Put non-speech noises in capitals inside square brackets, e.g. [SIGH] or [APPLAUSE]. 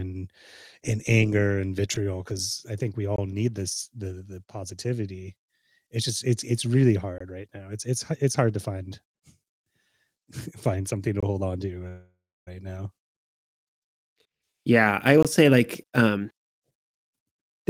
and in anger and vitriol because I think we all need this the the positivity. It's just it's it's really hard right now. It's it's it's hard to find [LAUGHS] find something to hold on to right now. Yeah, I will say like um